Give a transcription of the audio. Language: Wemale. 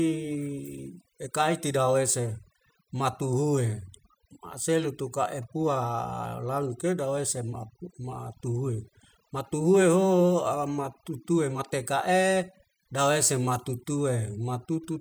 ekaiti dawese matuhue u'am selu tuka'epua lalu ke dawese sema apu ma atuhui matuhui o a matutue mateka'e dawese matutue matutu